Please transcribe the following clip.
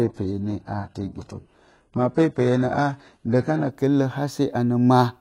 pepeye nǝ a te gǝte. Ma pepeye nǝ a ndɨ ka kɨl lǝ hase a nǝ ma,